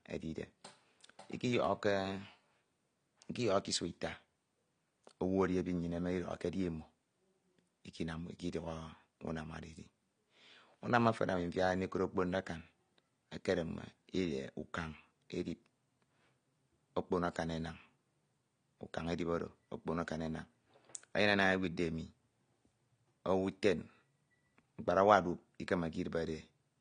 edide ikiyọhọ isua eta owu edi ebi nnyin emi edidọhọ ke emo ikiduk unam oro idi unam efen emi mfiakde ndikud okponde akan ekere ukañ edip okyon akan enañ ukañ edip oro okpon akan enañ. Enyene naña ewidde e mi owu ten mkparawa duk ikemeke